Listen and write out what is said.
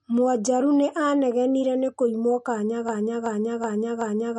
Mwonjaru nĩanegenire nĩ kũimwo kanya ga